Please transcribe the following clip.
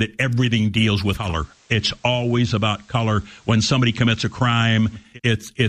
that everything deals with color. It's always about color. When somebody commits a crime, it's